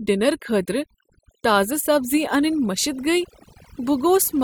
dinner خٲطرٕ تازٕ سبزی انٕنۍ مشِتھ گٔیہ بہٕ گوس